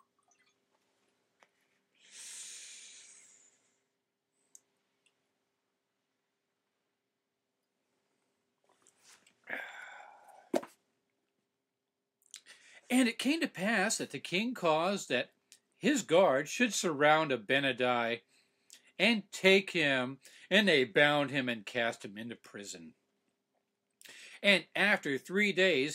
And it came to pass that the king caused that his guard should surround Abinadi and take him, and they bound him and cast him into prison. And after three days,